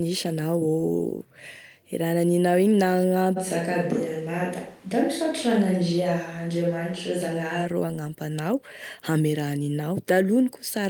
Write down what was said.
nisy anao o, e raha naninao igny nagnampy zakabe ana, da misaotry Ragnandria, Andriamanitra ro e Zagnahary ro hanampy anao ame raha aninao, da lonoky ho sara